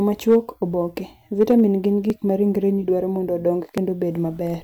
machuok:Oboke : Vitamin gin gik ma ringreni dwaro mondo odong kendo obed maber